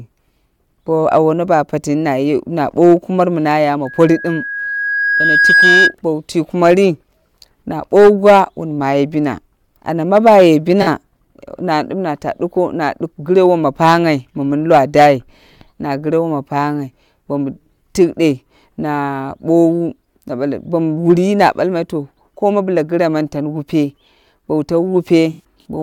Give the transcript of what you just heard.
bo awono ba pateni na bowu kumat mi na ya ma pori dum bo no tikiwu bow twi kumari na bowu gwa wun maye buna. Ana ma ba maye bina na dim na ta duko na gire woma pangha mi min iwa dai na gire woma panghai bomu tikɗe na ɓowu bomu wuri na ɓalmai to koma bɨla gɨre man tan wupe bow tau wupe bau